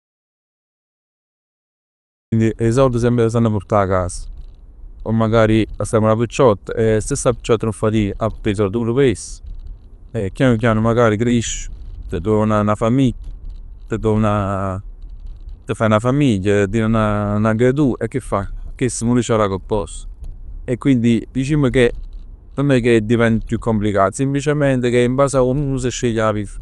Quindi 'e sord semp s'anna putà 'a casa, poi magari 'a sta cu 'na picciotta e si sta picciott nun fatic 'a purtà 'e sord pur p' essa. E chian chian magari cresc, t' truov 'na famigl. T' truov 'na, t' faje 'na famiglia, tien tien 'na creatura e che faje? Chest pur c' 'a dà coccos e quindi dicimm che, nun è che diventa chiù complicato, semplicemente che in base a come uno s' sceglie a vita.